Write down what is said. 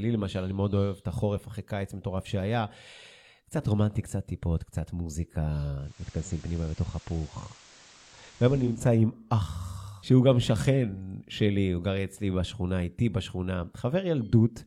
לי למשל, אני מאוד אוהב את החורף אחרי קיץ מטורף שהיה. קצת רומנטי, קצת טיפות, קצת מוזיקה, מתכנסים פנימה בתוך הפוך. והיום אני נמצא עם אח, שהוא גם שכן שלי, הוא גר אצלי בשכונה, איתי בשכונה. חבר ילדות,